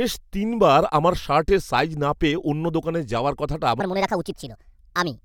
শেষ তিনবার আমার শার্টের সাইজ না পেয়ে অন্য দোকানে যাওয়ার কথাটা আমার মনে রাখা উচিত ছিল। আমি